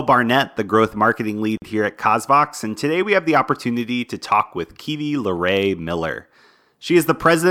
Barnett, the growth marketing lead here at CauseVox, and today we have the opportunity to talk with Kivi Leroux Miller. She is the president